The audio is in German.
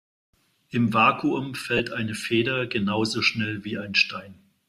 Im Vakuum fällt eine Feder genauso schnell wie ein Stein.